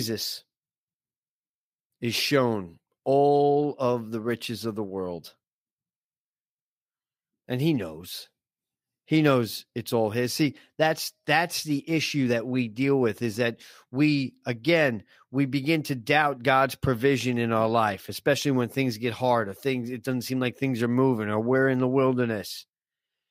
jesus is shown all of the riches of the world and he knows he knows it's all his see that's that's the issue that we deal with is that we again we begin to doubt god's provision in our life especially when things get hard or things it doesn't seem like things are moving or we're in the wilderness